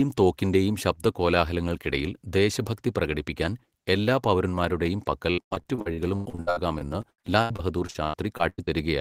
തോക്കിന്റെയും ശബ്ദകോലാഹലങ്ങൾക്കിടയിൽ ദേശഭക്തി പ്രകടിപ്പിക്കാൻ എല്ലാ പൗരന്മാരുടെയും പക്കൽ മറ്റു വഴികളും ഉണ്ടാകാമെന്ന് ലാൽ ബഹദുർ ശാസ്ത്രി കാട്ടിത്തരുകയായിരുന്നു.